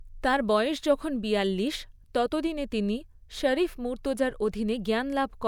তাঁর বয়স যখন বিয়াল্লিশ, ততদিনে তিনি শরীফ মুর্তজার অধীনে জ্ঞানলাভ